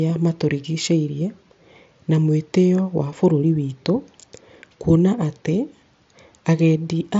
matũrigicĩirie, na mwĩtĩyo wa bũrũri witũ kwona atĩ agendi a